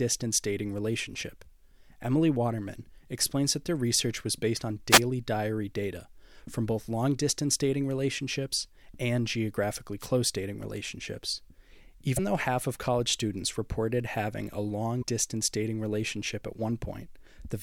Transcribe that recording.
distance dating relationship. Emily Waterman explains that their research was based on daily diary data from both long distance dating relationships and geographically close dating relationships. Even though half of college students reported having a long distance dating relationship at one point, the